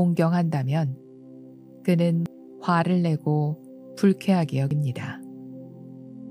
공경한다면 그는 화를 내고 불쾌하게 여깁니다.